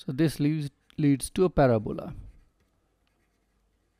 So this leads, leads to a parabola.